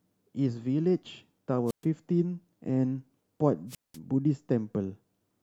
East Village Tower fifteen and Puat Buddhist Temple